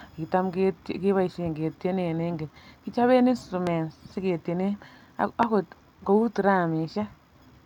kitam keboisien ketienen en keny. Kichoben instruments akot kou tiramisiek